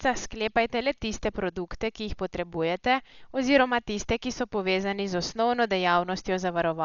sklepajte le tiste produkte, ki jih potrebujete, oziroma tiste, ki so povezani z osnovno dejavnostjo